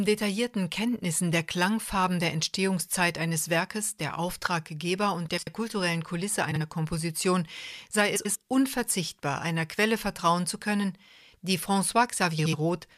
detaillierten Kenntnissen der Klangfarben der Entstehungszeit eines Werkes, der Auftraggeber und der kulturellen Kulisse einer Komposition sei es unverzichtbar, einer Quelle vertrauen zu können, die François-Xavier Roth